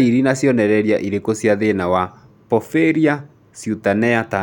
na cionereria irĩkũ cia thĩna wa Porphyria cutanea